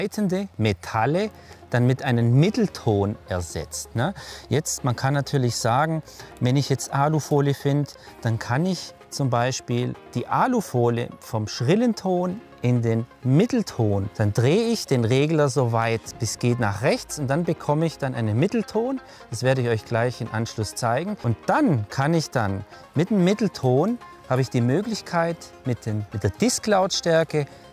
leitende Metalle dann mit einem Mittelton ersetzt. Ne? Jetzt, man kann natürlich sagen, wenn ich jetzt Alufolie finde, dann kann ich zum Beispiel die Alufolie vom schrillen Ton in den Mittelton. Dann drehe ich den Regler so weit, bis geht nach rechts und dann bekomme ich dann einen Mittelton. Das werde ich euch gleich im Anschluss zeigen. Und dann kann ich dann mit dem Mittelton habe ich die Möglichkeit, mit, den, mit der Disklautstärke